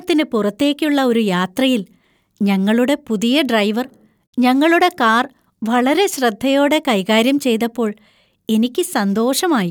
പുറത്തേക്കുള്ള ഒരു യാത്രയിൽ ഞങ്ങളുടെ പുതിയ ഡ്രൈവർ ഞങ്ങളുടെ കാർ വളരെ ശ്രദ്ധയോടെ കൈകാര്യം ചെയ്തപ്പോൾ എനിക്ക് സന്തോഷമായി.